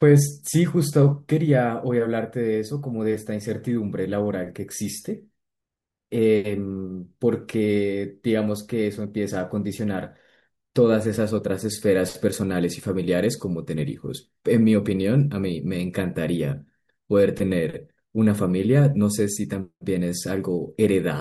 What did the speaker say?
Pues sí, justo quería hoy hablarte de eso, como de esta incertidumbre laboral que existe, em, porque digamos que eso empieza a condicionar todas esas otras esferas personales y familiares como tener hijos. En mi opinión, a mí me encantaría poder tener una familia. No sé si también es algo heredado,